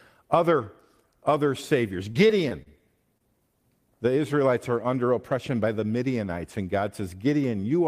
Other, other saviors. Gideon. The Israelites are under oppression by the Midianites, and God says, Gideon, you